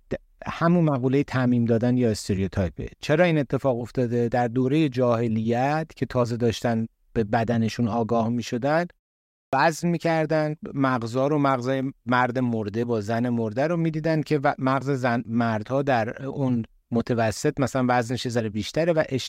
همون مقوله تعمیم دادن یا استریوتایپه چرا این اتفاق افتاده در دوره جاهلیت که تازه داشتن به بدنشون آگاه می شدن خب وزن میکردن مغزا رو مغز مرد مرده با زن مرده رو میدیدن که مغز زن مردها در اون متوسط مثلا وزنش ذره بیشتره و